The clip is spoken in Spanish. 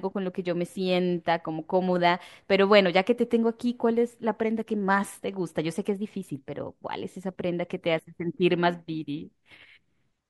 con lo que yo me sienta como cómoda. Pero bueno, ya que te tengo aquí, ¿cuál es la prenda que más te gusta? Yo sé que es difícil, pero ¿cuál es esa prenda que te hace sentir más beauty?